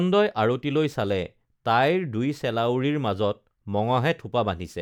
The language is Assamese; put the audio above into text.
বিনন্দই আৰতিলৈ চালে তাইৰ দুই চেলাউৰিৰ মাজত মঙহে থোপা বান্ধিছে